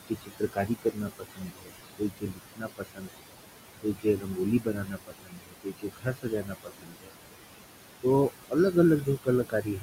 जैसे चित्रकारी करके, गाना गाकर अपनी बात को रखना। चित्र के माध्यम से अपनी बात को रखना और बहुत दूर